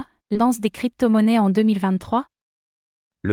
la tendance des crypto-monnaies en 2023 Le